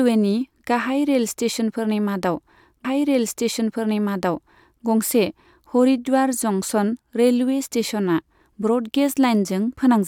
रेलवेनि गाहाय रेल स्टेशनफोरनि मादाव गंसे हरिद्वार जंक्शन रेलवे स्टेशनआ ब्र'ड गेज लाइनजों फोनांजानाय।